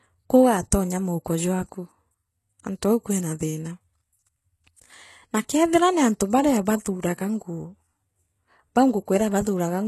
koogatonya mauko jwaku antu au kwina thina na kathira ni antu baria bathuraga nguu bau ngukwira bathuraga